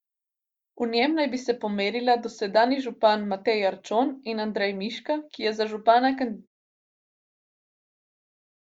V njem naj bi se pomerila dosedanji župan Matej Arčon in Andrej Miška, ki je za župana kandidiral pred petnajstimi leti.